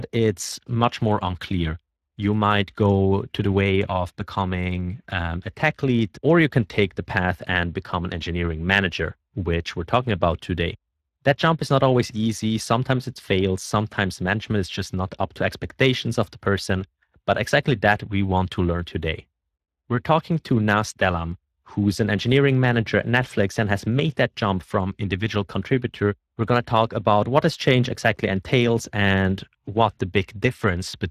it's much more unclear. You might go to the way of becoming um, a tech lead, or you can take the path and become an engineering manager, which we're talking about today. That jump is not always easy. Sometimes it fails. Sometimes management is just not up to expectations of the person. But exactly that we want to learn today. We're talking to Naz Delam, who's an engineering manager at Netflix and has made that jump from individual contributor. We're going to talk about what this change exactly entails and what the big difference